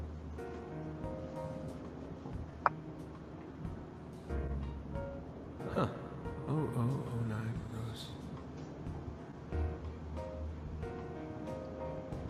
Huh. Oh, oh, oh, nine rose.